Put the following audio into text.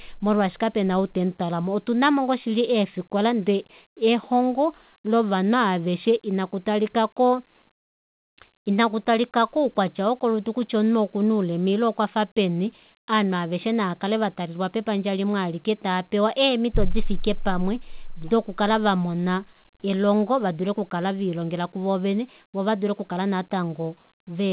molwaashi kapena ou temutwalamo otunamo ngoo shili eefikola ndee ehongo lovanhu aaveshe ina kutalika ko ina kutalika kuukwatya wokolutu kutya omunhu okuna oulema ile okwafa peni ovanhu aveshe naakale vatalelwa pepandja limwe aalike taapewa eemito difike pawe doku kala vamona elongo opo vadule okukala veli longela kuvoovene voo vadule voo vadule okukala natango